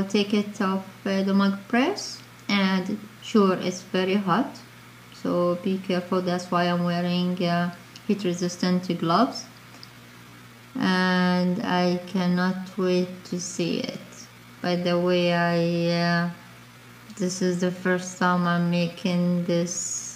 will take it off the mug press, and sure, it's very hot. So be careful. That's why I'm wearing uh, heat-resistant gloves, and I cannot wait to see it. By the way, I uh, this is the first time I'm making this